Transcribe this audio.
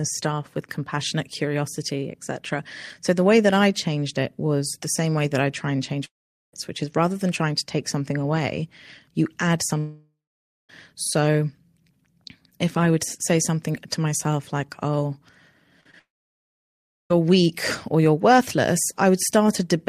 staff with compassionate curiosity, etc. So the way that I changed it was the same way that I try and change habits, which is rather than trying to take something away, you add something So if I would say something to myself like, "Oh, weak or you're worthless," I would start a